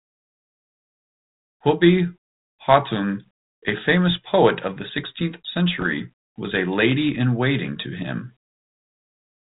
Hubbi Hatun, a famous poet of the sixteenth century, was a lady-in-waiting to him.